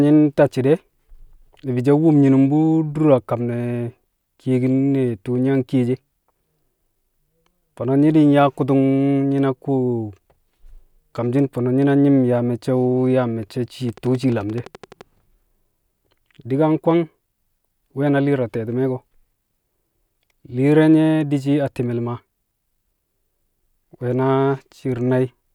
nyi̱ ntacci̱ de̱, nu̱bu̱ she̱ nwum nyi̱nu̱m bu̱ dur a kam ne̱ kiyekin ne̱ tṵṵ nyi̱ yang kiyeshi e. Fo̱no̱ nyi̱ di̱ nyaa ku̱tu̱ng nyi̱ na kuwo kamshi̱n, fo̱no̱ nyi̱ na nyi̱m yaa me̱cce̱ wu̱- yaa me̱cce̱ shii tṵṵ shii lamshi̱ e̱. Di̱ ka nkwang we̱ na li̱i̱r a te̱ti̱mẹ ko̱. Li̱i̱r re̱ nye̱ di̱shi̱ a ti̱me̱l Maa, nwe̱ na shi̱i̱r nai̱